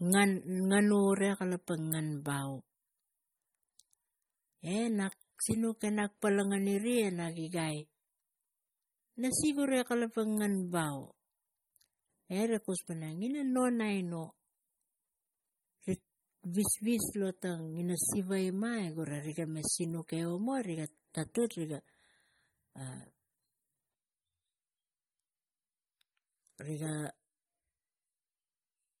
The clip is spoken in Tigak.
ngen kula rik kalapang ngen bau e nak sinuk palang ori rik igai, "nasi gura gi kalapang ngen bau? E rik kus pana ina non, non rik visvis lo ina siva eng, riga sinuk, e riga tatut